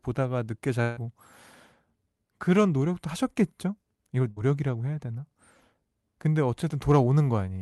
보다가 늦게 자고 그런 노력도 하셨겠죠? 이걸 노력이라고 해야 되나? 근데 어쨌든 돌아오는 거 아니에요.